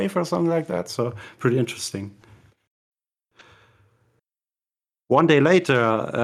or something like that. So pretty interesting. One day later, uh,